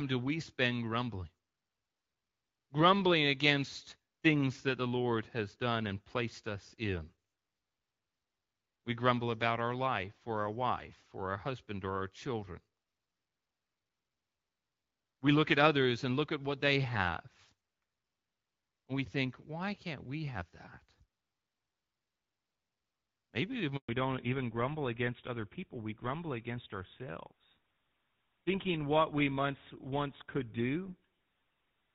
do we spend grumbling? Grumbling against things that the Lord has done and placed us in. We grumble about our life, or our wife, or our husband, or our children. We look at others and look at what they have. And we think, why can't we have that? Maybe even we don't even grumble against other people, we grumble against ourselves thinking what we once, once could do.